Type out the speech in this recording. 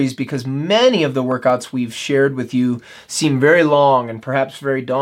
because many of the workouts we've shared with you seem very long and perhaps very